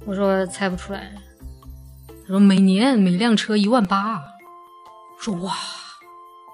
我说猜不出来。他说每年每辆车一万八。说哇，